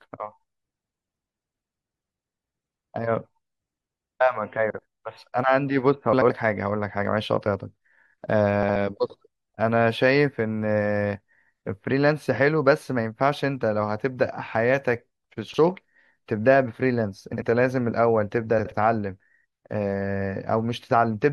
اه ايوه فاهمك ايوه بس انا عندي بص هقول لك حاجه هقول لك حاجه معلش قطعتك آه بص انا شايف ان آه، الفريلانس حلو بس ما ينفعش انت لو هتبدأ حياتك في الشغل تبدأ بفريلانس انت لازم الاول تبدأ تتعلم آه، او مش تتعلم تبدا